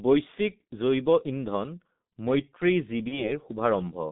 বৈশ্বিক জৈৱইন্ধন মৈত্ৰী জিবিএ ৰ শুভাৰম্ভ